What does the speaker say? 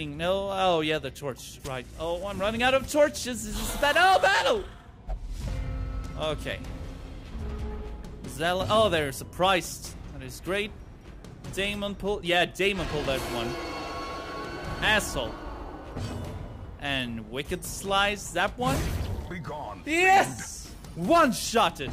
No? Oh, yeah, the torch. Right. Oh, I'm running out of torches. Is this that? Oh, battle! Okay. Zella. Oh, they're surprised. That is great. Damon pulled. Yeah, Damon pulled that one. Asshole. And Wicked Slice, that one? be gone. Yes! one shot it!